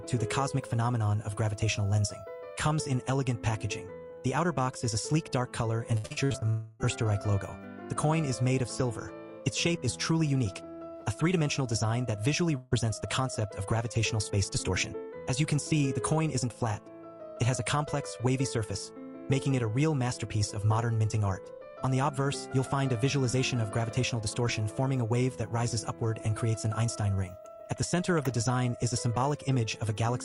to the cosmic phenomenon of gravitational lensing. Comes in elegant packaging. The outer box is a sleek dark color and features the Österreich logo. The coin is made of silver. Its shape is truly unique, a three-dimensional design that visually represents the concept of gravitational space distortion. As you can see, the coin isn't flat, it has a complex, wavy surface, making it a real masterpiece of modern minting art. On the obverse, you'll find a visualization of gravitational distortion forming a wave that rises upward and creates an Einstein ring. At the center of the design is a symbolic image of a galaxy